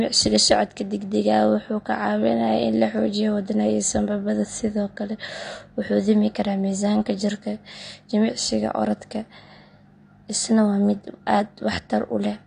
Jimicsiga socodka degdega ah wuxuu kaa caawinayaa in la xoojiyo wadnaha iyo sambabada sidoo kale wuxuu dhimi karaa miisaanka jirka. Jimicsiga orodka isna waa mid aad waxtar u leh